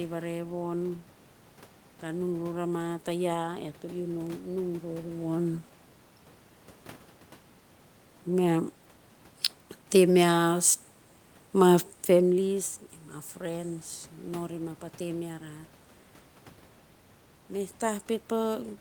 vare von. Ka nung ror ama tayiah eo to iu nung- nung ror von. Mea, te me ama families, ge ma frens no rema pa te mea rar. Meh tah pet po